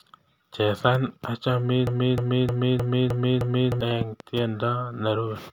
Chesan achamin eng tyendo nerupe